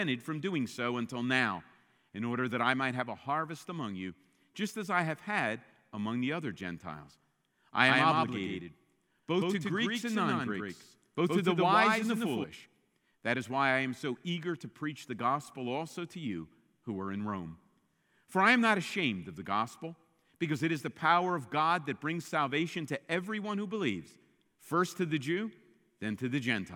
from doing so until now, in order that I might have a harvest among you, just as I have had among the other Gentiles. I am obligated both to Greeks and non Greeks, both to the wise and the foolish. That is why I am so eager to preach the gospel also to you who are in Rome. For I am not ashamed of the gospel, because it is the power of God that brings salvation to everyone who believes, first to the Jew, then to the Gentile.